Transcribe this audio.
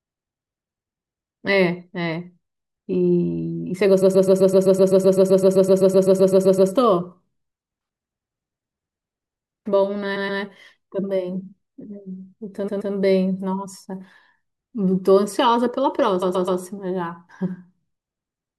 é, é. E, e você gostou? Bom, né? Também. É, Eu também, nossa. Tô ansiosa pela próxima já.